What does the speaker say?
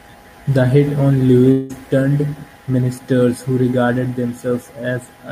The hit on Lewis stunned Ministers who regarded themselves as